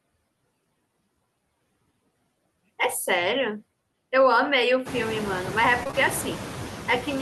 É sério? Eu amei o filme, mano. Mas é porque assim, é que nem